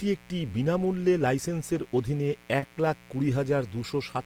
একটি বিনামূল্যে লাইসেন্সের অধীনে এক লাখ কুড়ি হাজার দুশো